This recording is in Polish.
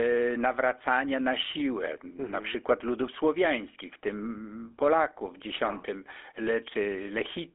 nawracania na siłę, mhm. na przykład ludów słowiańskich, w tym Polaków, dziesiątym tak. czy Lechitów,